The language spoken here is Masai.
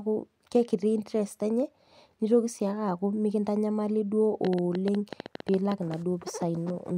neakukekiti intrest enye nitoki si aku nikintanyamali oleng pilak naduo pisai